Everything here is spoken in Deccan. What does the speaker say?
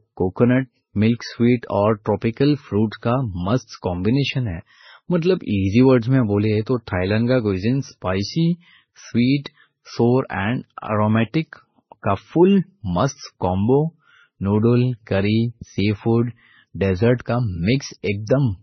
کوکونٹ، مِلک سویٹ اور ٹروپیکل فروٹ کا مست کمبینیشن ہے مطلب ایزی ورڈز میں بولے تو، تھائی لینڈ کا کُوئزین اسپائسی، سویٹ، سور اور آرومیٹک کا فُل مست کومبو نوڈل، کری، سی فوڈ، ڈیزرٹ کا مکس ایک دم